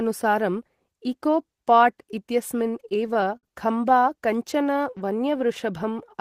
अनुसारम् इकोप् पाट् इत्यस्मिन् एव खम्बा कञ्चन वन्यवृषभम्